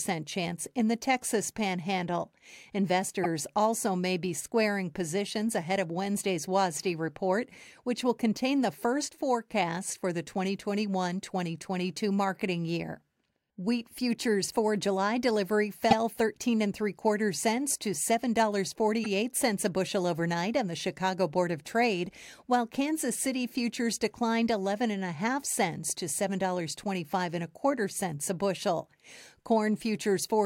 chance in the Texas Panhandle. Investors also may be squaring positions ahead of Wednesday's WASDE report, which will contain the first forecast for the 2021 2022 marketing year. Wheat futures for July delivery fell 13 and 3 quarter cents to $7.48 a bushel overnight on the Chicago Board of Trade, while Kansas City futures declined 11 and a half cents to $7.25 and a quarter cents a bushel. Corn futures for